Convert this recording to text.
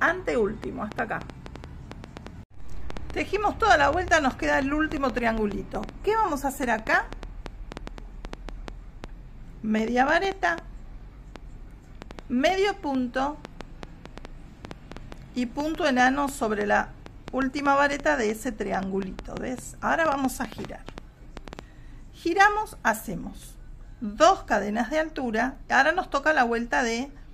anteúltimo, hasta acá. Tejimos toda la vuelta, nos queda el último triangulito. ¿Qué vamos a hacer acá? Media vareta, medio punto y punto enano sobre la última vareta de ese triangulito, ¿ves? Ahora vamos a girar. Giramos, hacemos dos cadenas de altura, ahora nos toca la vuelta de